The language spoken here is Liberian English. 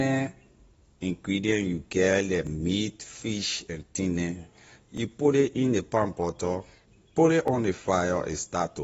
any ingredient you get leh meat fish and thing neh you put ley in ley palm butter put ley on ley fire and start to